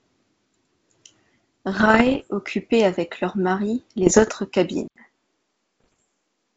Raë occupaient avec leurs maris les autres cabines.